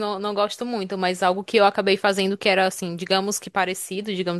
não, não gosto muito, mas algo que eu acabei fazendo que era assim, digamos que parecido, digamos